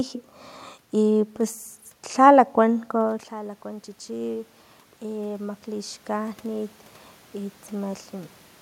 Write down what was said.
i pus lha lakuan lha lakuan chichi i mak lixkanit i tsamalhi